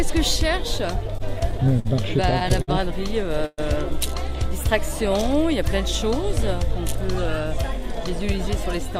qu'est-ce que je cherche bah, La braderie, distraction, il y a plein de choses qu'on peut visualiser sur les stands.